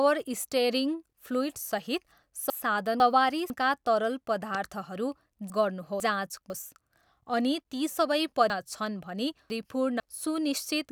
power steering फ्लुइडसहित सवारी साधनका तरल पदार्थहरू जाँच गर्नुहोस् अनि ती सबै परिपूर्ण छन् भनी सुनिश्चित